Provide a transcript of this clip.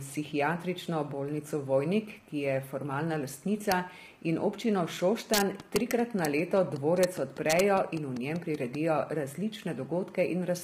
s psihiatrično bolnico Vojnik, ki je formalna lastnica, in občino Šoštanj trikrat na leto dvorec odprejo in v njem priredijo različne dogodke in